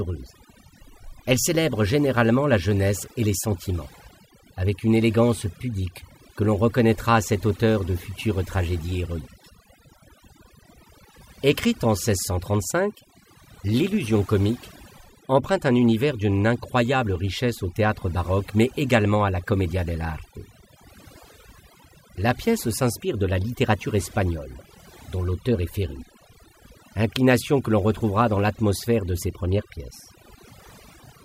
heureuse. Elles célèbrent généralement la jeunesse et les sentiments, avec une élégance pudique que l'on reconnaîtra à cet auteur de futures tragédies héroïques. Écrite en 1635, L'illusion comique emprunte un univers d'une incroyable richesse au théâtre baroque, mais également à la Comédia dell'arte. La pièce s'inspire de la littérature espagnole, dont l'auteur est féru, inclination que l'on retrouvera dans l'atmosphère de ses premières pièces.